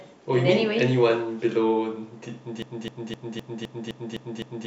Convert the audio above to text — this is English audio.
oh you mean anyone below d_d